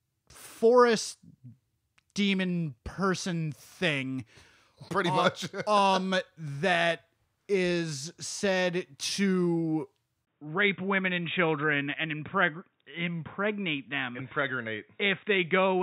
forest demon person thing. Pretty uh, much. um, that is said to rape women and children and impreg- impregnate them. Impregnate. If they go